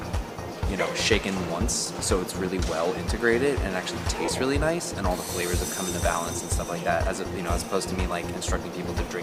you know, shaken once, so it's really well integrated and actually tastes really nice, and all the flavors have come into balance and stuff like that. As a, you know, as opposed to me like instructing people to drink